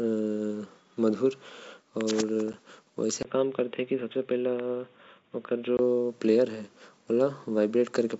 जो ओकर प्लेयर हे। ओला वाइब्रेट करे ला